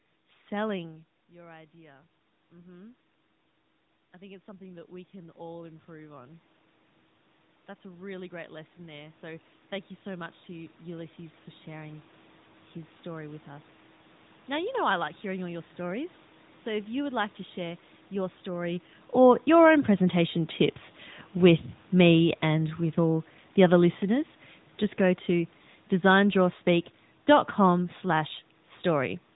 selling your idea mhm i think it's something that we can all improve on that's a really great lesson there so thank you so much to ulysses for sharing his story with us now you know i like hearing all your stories so if you would like to share your story or your own presentation tips with me and with all the other listeners, just go to designdrawspeak.com slash story.